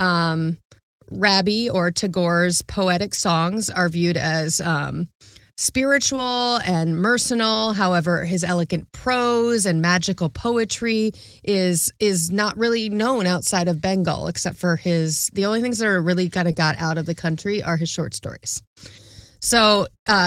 Um, Rabi or Tagore's poetic songs are viewed as um, spiritual and mercenal however his elegant prose and magical poetry is is not really known outside of bengal except for his the only things that are really kind of got out of the country are his short stories so uh,